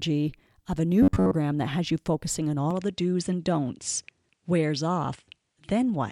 energy of a new program that has you focusing on all of the do's and don'ts wears off, then what?